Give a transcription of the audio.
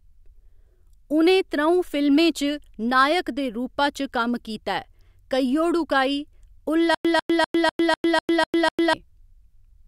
उ'नें त्र'ऊं फिल्में च नायक दे रूपा च कम्म कीता ऐ कैयोडु काई, उल्ला